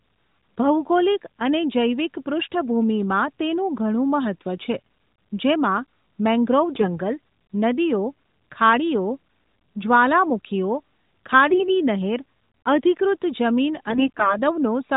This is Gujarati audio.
ભૌગોલિક અને જૈવિક પુષ્ઠ્ભુમીમાં તેનું ઘણું મહત્ત્વ છે, જેમાં મેંગ્રોવ જંગલ, નદીઓ, ખાડીઓ, જ્વાલામુખીઓ, ખાડીની નહેર, અધિકૃત જમીન અને કાદવનો